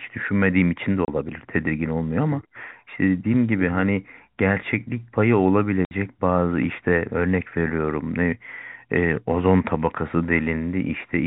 hiç düşünmediğim için de olabilir tedirgin olmuyor ama işte dediğim gibi hani gerçeklik payı olabilecek bazı işte örnek veriyorum ne e, ozon tabakası delindi işte